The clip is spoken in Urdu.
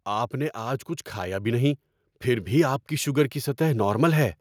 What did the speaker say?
آپ نے آج کچھ کھایا بھی نہیں، پھر بھی آپ کی شوگر کی سطح نارمل ہے!